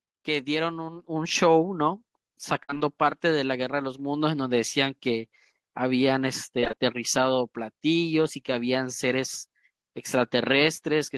que dieron un, un show, ¿no? Sacando parte de la Guerra de los Mundos, en donde decían que habían este, aterrizado platillos y que habían seres extraterrestres que